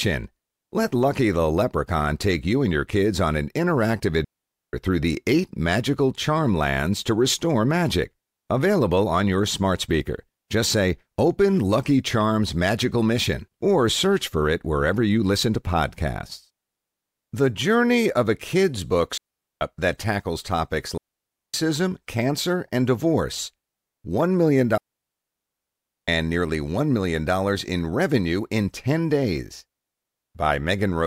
Mission. Let Lucky the Leprechaun take you and your kids on an interactive through the eight magical charm lands to restore magic. Available on your smart speaker. Just say, Open Lucky Charms Magical Mission, or search for it wherever you listen to podcasts. The journey of a kids' book that tackles topics racism, cancer, and divorce. $1 million and nearly $1 million in revenue in 10 days. By Megan